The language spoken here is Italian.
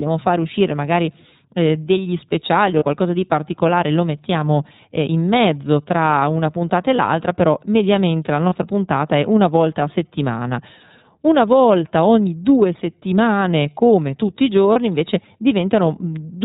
vogliamo far uscire magari eh, degli speciali o qualcosa di particolare lo mettiamo eh, in mezzo tra una puntata e l'altra, però mediamente la nostra puntata è una volta a settimana. Una volta ogni due settimane, come tutti i giorni, invece diventano due